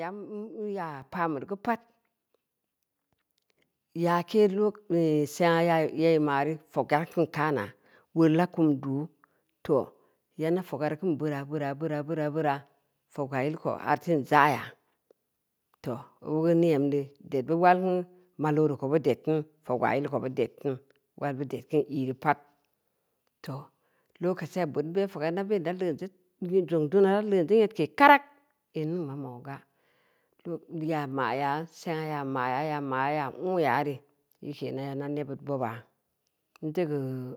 n yaa pa’n beu geu pad, yaake ehh sengna yai ma’re fog ga kan ka’na weulla kum duu, too, yana foga reu kaan beura, beura, beura, beura, fogwaa yil ko hartin za’yaa, too obu ma niyam meu ded bu wal nn, malori ko bud ed nn, fogwaa-yil ko bud ed nn wal bud ed ze iireu pad, too, lokaciya beud n be fog ana be’n da leun ze weud zong duna da leun ze nyed ke karak, in ningn ma ma’u ga, too ijaa ma’yaa sengna yaa ma’ya ya nn yaa re, yana nebbid boba, n teu geu,